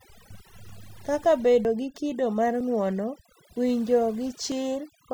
Kaka bedo gi kido mar ng'uono, winjo gi chir,